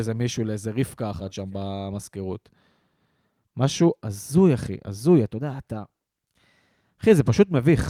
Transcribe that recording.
לאיזה מישהו, לאיזה רבקה אחת שם כן. במזכירות. משהו הזוי, אחי, הזוי, אתה יודע, אתה... אחי, זה פשוט מביך.